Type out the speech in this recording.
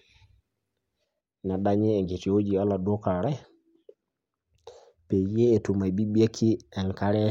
,nedanyi enkiti weji oladuo ararai pee etum aibibiaki enkare